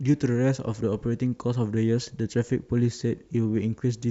due to the rise of the operating costs over the years the traffic Police said IT will increase these